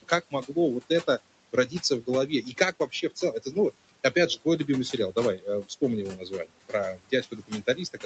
Как могло вот это родиться в голове? И как вообще в целом? Это, ну, опять же, твой любимый сериал. Давай, э, вспомни его название. Про дядьку-документалиста, который